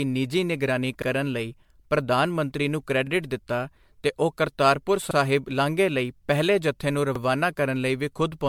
ਨਿਜੀ ਨਿਗਰਾਨੀ ਕਰਨ ਲਈ ਪ੍ਰਧਾਨ ਮੰਤਰੀ ਨੂੰ ਕ੍ਰੈਡਿਟ ਦਿੱਤਾ ਤੇ ਉਹ ਕਰਤਾਰਪੁਰ ਸਾਹਿਬ ਲਾਂਘੇ ਲਈ ਪਹਿਲੇ ਜਥੇ ਨੂੰ ਰਵਾਨਾ ਕਰਨ ਲਈ ਵੀ ਖ਼ੁਦ